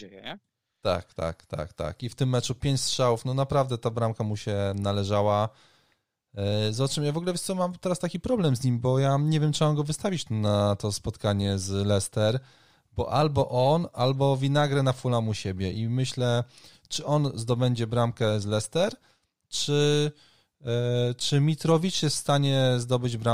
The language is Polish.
nie? Tak, tak, tak, tak. I w tym meczu pięć strzałów, no naprawdę ta bramka mu się należała. E, zobaczymy, ja w ogóle wiesz co, mam teraz taki problem z nim, bo ja nie wiem, czy mam go wystawić na to spotkanie z Leicester, bo albo on, albo Winagre na fulam u siebie i myślę, czy on zdobędzie bramkę z Leicester, czy E, czy Mitrowicz jest w stanie zdobyć